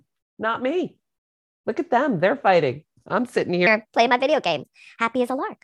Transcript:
not me. Look at them. They're fighting. I'm sitting here playing my video games, happy as a lark.